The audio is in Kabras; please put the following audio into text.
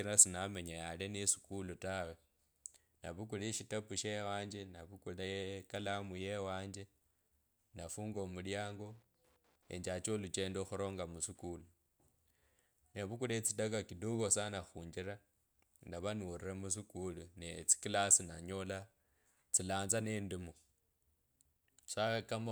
sinamenya yale nesukuli tawe navukula eshitabu shewanje. navukula ekalamu yewanje nafunga omuliango enjache oluchendo khuronga musukuli navukula etsidaka kidogo sana khunjira navanure muskulu nee tsikilasi nanyola tsilanza nendimo sasa kama